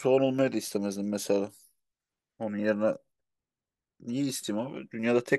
falan olmayı da istemezdim mesela. Onun yerine Niye isteyeyim abi? Dünyada tek